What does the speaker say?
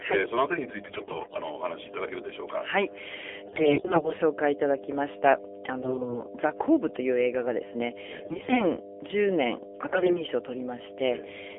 はい、えー、そのあたりについてちょっととあのお話しいただけるでしょうか。はい、えー、今ご紹介いただきましたあのザコーブという映画がですね、ええ、2 0 10年アカデミー賞を取りまして、